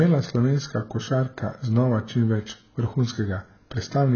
imela slovenska košarka znova čim prej vrhunskega predstavnika